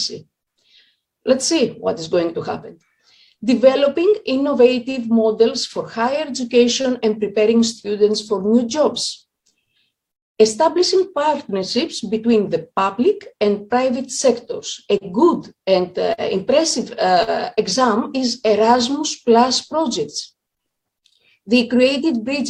Let's see what is going to happen. Developing innovative models for higher education and preparing students for new jobs establishing partnerships between the public and private sectors. A good and uh, impressive uh, exam is Erasmus Plus projects. They created bridges